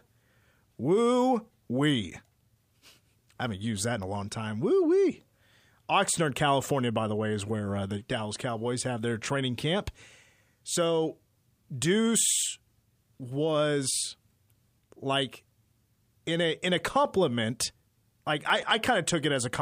Woo wee. I haven't used that in a long time. Woo wee. Oxnard, California, by the way, is where uh, the Dallas Cowboys have their training camp. So Deuce was like in a in a compliment. Like I, I kind of took it as a